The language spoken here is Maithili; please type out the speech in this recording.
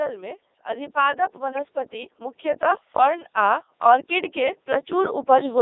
जङ्गलमे अधिपादप वनस्पति, मुख्यतः फर्न आ ऑर्किड के प्रचुर उपज